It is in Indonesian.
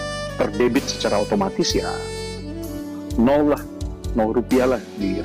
terdebit secara otomatis ya nol lah nol rupiah lah di